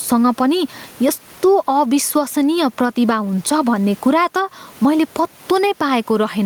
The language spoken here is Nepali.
पनि यस्तो अविश्वसनीय प्रतिभा हुन्छ भन्ने कुरा त मैले पत्तो नै पाएको